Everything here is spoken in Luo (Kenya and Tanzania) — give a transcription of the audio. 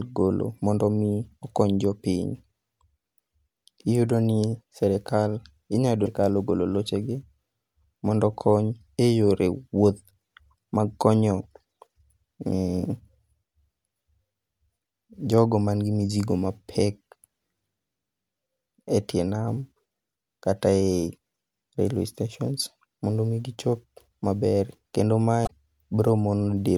golo mondo omi okony jopiny. Inya yudo sirikal ogolo lochegi mondo okony e yore wuoth mag konyo jogo manigi mizigo mapek e tie nam, kata ei railway stations mondo omi gichop maber kendo mae biro mono